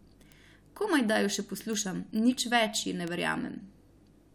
Komajda jo še poslušam, nič več ji ne verjamem.